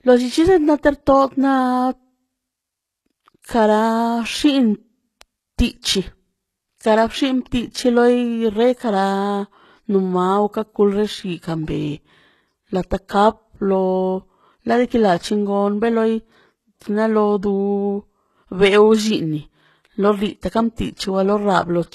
La llichibi latortogna kara x̱in tichi kara xin tichi loi rekara no mawka xo xikan be la takablo ladika ka chingo loi chna lo du beo llini lor liti kamptu chi lo